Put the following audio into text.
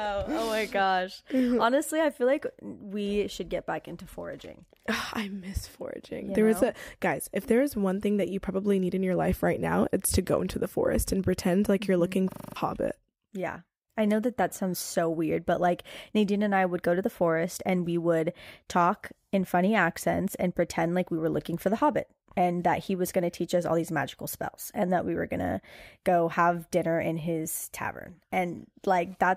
oh my gosh. Honestly, I feel like we should get back into foraging. I miss foraging. You there know? was a guys, if there is one thing that you probably need in your life right now, it's to go into the forest and pretend like you're mm-hmm. looking for hobbit. Yeah. I know that that sounds so weird, but like Nadine and I would go to the forest and we would talk in funny accents and pretend like we were looking for the hobbit and that he was going to teach us all these magical spells and that we were going to go have dinner in his tavern. And like that's